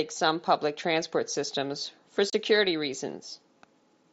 some public transport systems for security reasons.